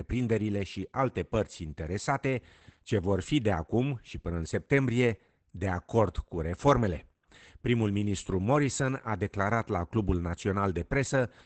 întreprinderile și alte părți interesate, ce vor fi de acum și până în septembrie de acord cu reformele. Primul ministru Morrison a declarat la Clubul Național de Presă